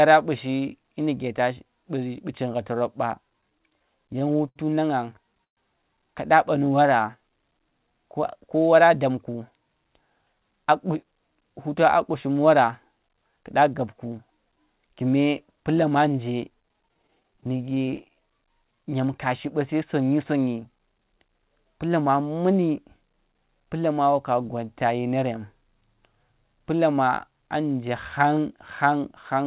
quara mbu shi dyi nuge ta shi ɓu chingha torop ɓa. Yang hutu nang ngang kaɗa ɓa nu wara. Ko ko wara dam ku hutang a qushem wara, ku̱ ɗa gapku kume palam a nje nuge nyem ka shi ɓa sai sonnyi sonnyi, palama mu̱ni, palama waka gwanta dyinerem palama a nje khang, khang, khang.